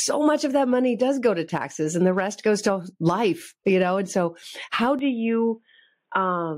so much of that money does go to taxes, and the rest goes to life. You know, and so how do you, um,